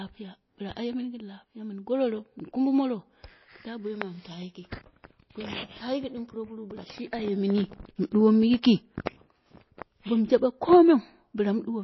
lapiya bɨla ayemɨni gɨn lapiya bɨla a yemɨni mɨ gororo mɨn kumbummoro kada noimɨ am ta yiki. boimɨ am tayiki ɗɨm. puroguruwu bɨla shi ayemɨni mɨ ɗuwomu yiki bom jaɓe komeu bɨlamu. ɗuwo